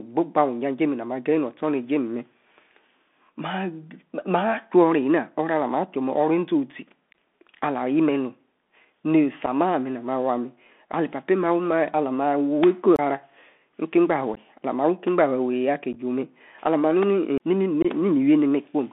weyi-ija-jie. onna ma geyi nostornejie jim mer. ma. chora ena ora. alah. ma chu-mer. ora ezi-otie. ala yie-menom. ne-esa. mamer na-ma. waa. mer. ipapa. mem awim. awi-inko-okara. ni-inki igbafe. mss wi. ki. igbafe wey aki ju. mer. alah ma nun eeh. nimimena. ni-miwi. enim. ni kwom